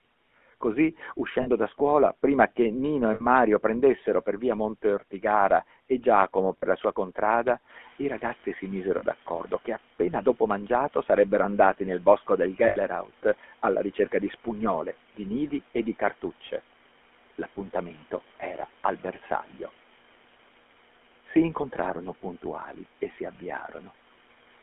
Così, uscendo da scuola, prima che Nino e Mario prendessero per via Monte Ortigara e Giacomo per la sua contrada, i ragazzi si misero d'accordo che appena dopo mangiato sarebbero andati nel bosco del Gelleraut alla ricerca di spugnole, di nidi e di cartucce. L'appuntamento era al bersaglio. Si incontrarono puntuali e si avviarono.